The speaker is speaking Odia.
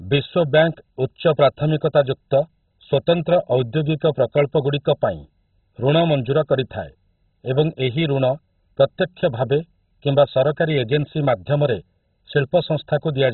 ବିଶ୍ୱ ବ୍ୟାଙ୍କ୍‌‌ ଉଚ୍ଚ ପ୍ରାଥମିକତା ଯୁକ୍ତ ସ୍ୱତନ୍ତ୍ର ଔଦ୍ୟୋଗିକ ପ୍ରକଳ୍ପଗୁଡ଼ିକ ପାଇଁ ଋଣ ମଞ୍ଜୁର କରିଥାଏ ଏବଂ ଏହି ଋଣ ପ୍ରତ୍ୟକ୍ଷ ଭାବେ କିମ୍ବା ସରକାରୀ ଏଜେନ୍ସି ମାଧ୍ୟମରେ ଶିଳ୍ପ ସଂସ୍ଥାକୁ